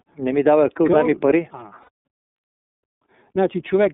Не ми дава къл, къл... дай ми пари. А. Значи човек